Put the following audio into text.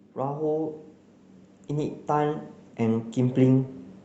Raoul Encik Tan and Kipling